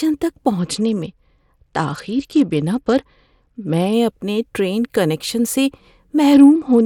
تک پہنچنے میں تاخیر کی بنا پر میں اپنے ٹرین کنکشن سے محروم ہونے